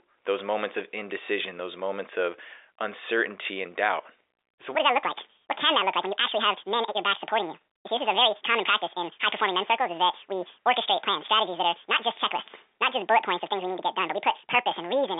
those moments of indecision, those moments of uncertainty and doubt. So, what does that look like? What can that look like when you actually have men at your back supporting you? You see, this is a very common practice in high performing men's circles is that we orchestrate plans, strategies that are not just checklists, not just bullet points of things we need to get done, but we put purpose and reason